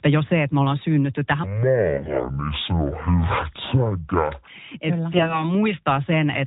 jo se, että me ollaan synnytty tähän maahan, niin se on hyvät sägä. Että muistaa sen,